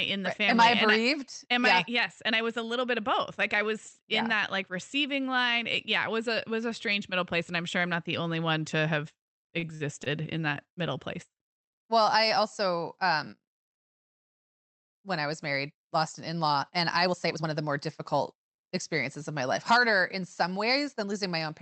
in the right. family am i bereaved I, am yeah. i yes and i was a little bit of both like i was in yeah. that like receiving line it, yeah it was a it was a strange middle place and i'm sure i'm not the only one to have existed in that middle place well, I also, um, when I was married, lost an in law, and I will say it was one of the more difficult experiences of my life. Harder in some ways than losing my own